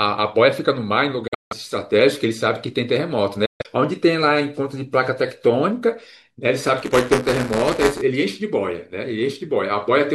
A, a boia fica no mar, em lugares estratégicos, que ele sabe que tem terremoto, né? Onde tem lá encontro de placa tectônica, né, ele sabe que pode ter um terremoto, aí ele enche de boia, né? Ele enche de boia. A boia tem